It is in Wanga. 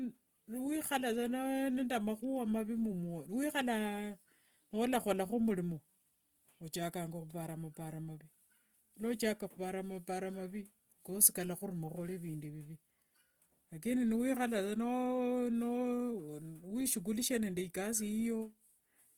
niwikhala saa nde makhuwa mavi mumuoyo, wikhala nolakholakho murimo, ochakanga khupara amaparo mavi, nochaka khupara maparo mavii kosi kalakhuruma okhole vindu vivi, lakini niwikhala saa niwishugulisha nde ikasi yiyo